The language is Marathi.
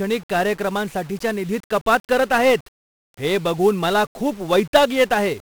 कार्यक्रमांसाठीच्या निधीत कपात करत आहेत हे बघून मला खूप वैताग येत आहे.